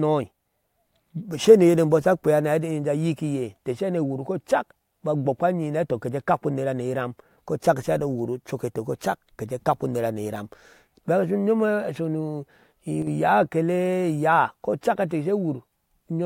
anɔi shei ni uyire imbɔɔ sha kpea ni akpe unerano iram ke dak ewur cok inte kocak ke jee jee ekakpe unerhano iram bik asho unyom asho mi iyaa akale eyaa kocak inte she wur, unyom